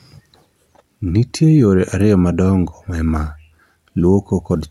Nitie yore ariyo madongo e maa: luoko kod